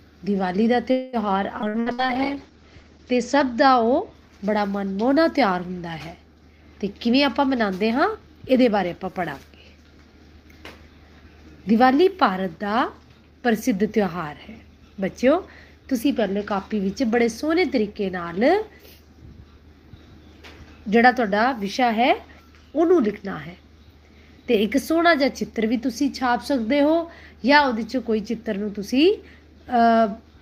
ਦੀਵਾਲੀ ਦਾ ਤਿਉਹਾਰ ਆਉਣ ਵਾਲਾ ਹੈ ਤੇ ਸਭ ਦਾ ਉਹ ਬੜਾ ਮਨਮੋਹਣਾ ਤਿਉਹਾਰ ਹੁੰਦਾ ਹੈ ਤੇ ਕਿਵੇਂ ਆਪਾਂ ਮਨਾਉਂਦੇ ਹਾਂ ਇਹਦੇ ਬਾਰੇ ਆਪਾਂ ਪੜਾਂਗੇ ਦੀਵਾਲੀ ਭਾਰਤ ਦਾ ਪ੍ਰਸਿੱਧ ਤਿਉਹਾਰ ਹੈ ਬੱਚਿਓ ਤੁਸੀਂ ਪਹਿਲੇ ਕਾਪੀ ਵਿੱਚ ਬੜੇ ਸੋਹਣੇ ਤਰੀਕੇ ਨਾਲ ਜਿਹੜਾ ਤੁਹਾਡਾ ਵਿਸ਼ਾ ਹੈ ਉਹਨੂੰ ਲਿਖਣਾ ਹੈ ਤੇ ਇੱਕ ਸੋਹਣਾ ਜਿਹਾ ਚਿੱਤਰ ਵੀ ਤੁਸੀਂ ਛਾਪ ਸਕਦੇ ਹੋ ਜਾਂ ਉਹਦੇ 'ਚ ਕੋਈ ਚਿੱਤਰ ਨੂੰ ਤੁਸੀਂ